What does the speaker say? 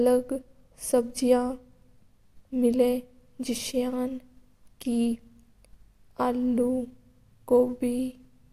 सब्जेया मिला है जसा के आलू, गोबी,